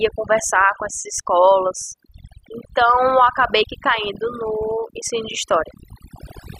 conversar com essas escolas. Então, acabei que caindo no ensino de história.